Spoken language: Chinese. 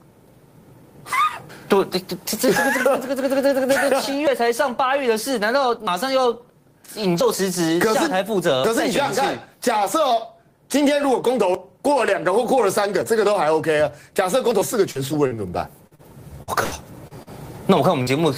对这这这这个这个这个这个这个这个这这个个七月才上八月的事，难道马上要引咎辞职、下台负责？可是你想想看，假设今天如果公投过了两个或过了三个，这个都还 OK 啊。假设公投四个全输了，你怎么办？我靠！那我看我们节目可